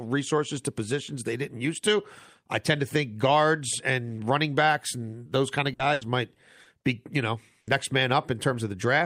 resources to positions they didn't used to. I tend to think guards and running backs and those kind of guys might be, you know, next man up in terms of the draft.